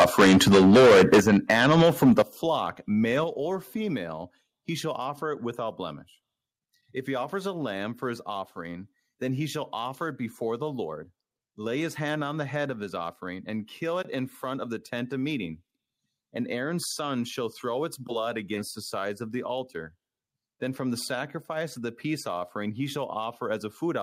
offering to the Lord is an animal from the flock, male or female, he shall offer it without blemish. If he offers a lamb for his offering, then he shall offer it before the Lord, lay his hand on the head of his offering, and kill it in front of the tent of meeting. And Aaron's son shall throw its blood against the sides of the altar. Then from the sacrifice of the peace offering, he shall offer as a food